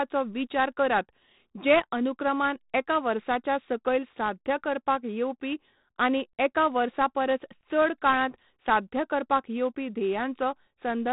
विचार करात, जे अनुक्रमान एका वर्साच्या सकयल साध्य करपाक येवपी आनी एका वर्सा परस चड काळांत साध्य करपाक येवपी ध्येयांचो संदर्भ